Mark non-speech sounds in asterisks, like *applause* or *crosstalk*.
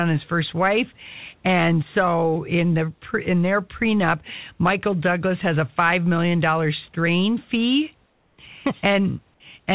on his first wife, and so in the in their prenup, Michael Douglas has a five million dollar strain fee, *laughs* and